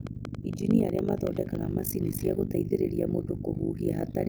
Injinia arĩ mathondekaga macini cia gũteithĩrĩria mũndũ kũhuhia hatarĩ